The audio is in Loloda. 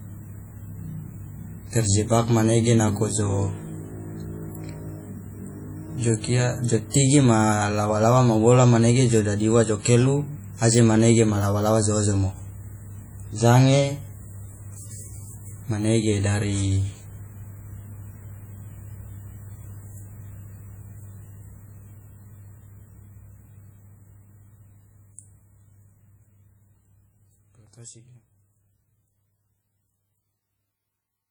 terjebak manege nako jo jo kia jo tigi ma lawa lawa ma wola manege jo idadi uwa jo kelu aje manege ma lawa lawa jo ojomo jange manege dari.